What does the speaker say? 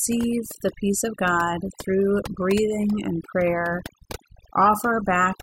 receive the peace of God through breathing and prayer. Offer back